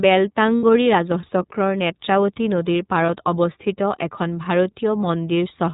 বেলটাংগড়ি ৰাজহচক্ৰৰ নেত্ৰাৱতী নদীৰ পাৰত অৱস্থিত এখন ভাৰতীয় মন্দিৰ